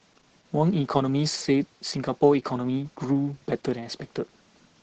one economist said Singapore's economy grew better than expected